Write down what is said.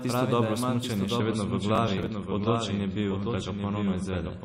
Pravi, da ima tisto dobro smučanje še vedno v glavi, odločen je bil, da ga ponovno izvede.